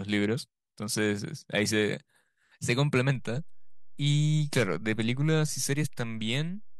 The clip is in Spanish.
libros. Entonces, es- ahí se, se complementa. Y claro, de películas y series también.